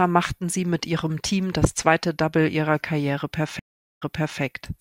machten sie mit ihrem Team das zweite Double ihrer Karriere perfekt.